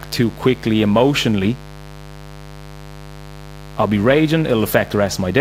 too quickly emotionally, I'll be raging, it'll affect the rest of my